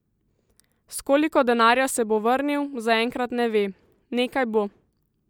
S koliko denarja se bo vrnil, zaenkrat ne ve: "Nekaj bo.